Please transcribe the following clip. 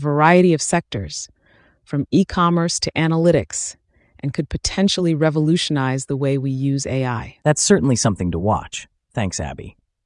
variety of sectors, from e commerce to analytics, and could potentially revolutionize the way we use AI. That's certainly something to watch. Thanks, Abby.